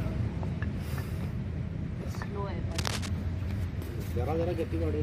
slow आहे पण जरा जरा गती वाढवली